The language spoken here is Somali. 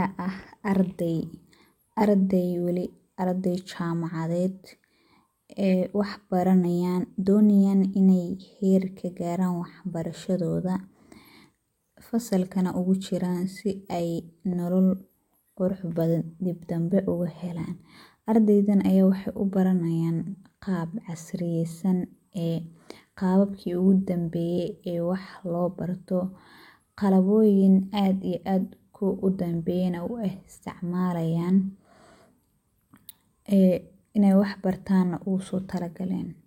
ah arday, arday weli arday jaamacadeed ee waxbaranayaan doonayaan in ay heer ka gaaraan waxbarashadooda fasalkana ugu jiraan si ay nolol qurux badan dibdambe ugu helaan. Ardaydan ayaa wax ubaranayaan qaab casriyaysan ee qaabakii ugu dambeeyay ee wax loo barto. Qalabooyin aad iyo aad kuwa u dambeeyana u eh waay istacmaalayaan ee inay wax bartaana ugu soo talagaleen.